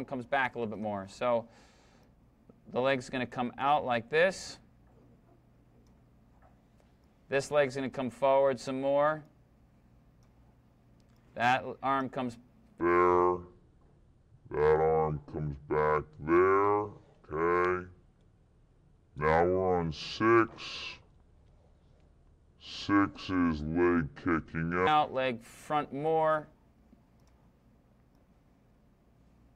comes back a little bit more. So the leg's going to come out like this. This leg's going to come forward some more. That arm comes there. That arm comes back there. Okay. Now we're on six. Six is leg kicking out, leg front more.